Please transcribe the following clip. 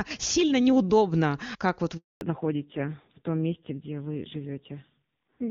сильно неудобна, как вот находите в том месте, где вы живете?